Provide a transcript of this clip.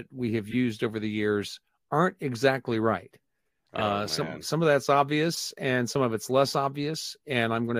we have used over the years aren't exactly right. Oh, uh, oh, some some of that's obvious, and some of it's less obvious. And I'm going